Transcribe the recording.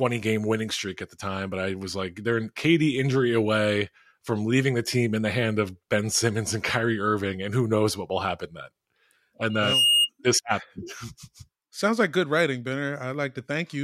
20 game winning streak at the time, but I was like, "They're in KD injury away from leaving the team in the hand of Ben Simmons and Kyrie Irving, and who knows what will happen then." And then well, this happened. Sounds like good writing, Benner. I'd like to thank you